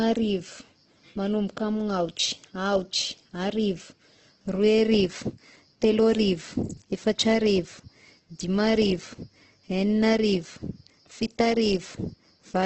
arivo manomboka amin'ny aotry: aotry, arivo, roerivo, teloarivo, efatra arivo, dimarivo, egninarivo, fitoarivo,